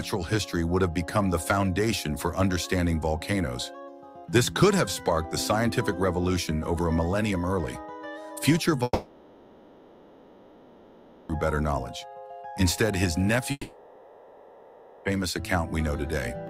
natural history would have become the foundation for understanding volcanoes. This could have sparked the scientific revolution over a millennium early. Future through better knowledge. Instead, his nephew's famous account we know today.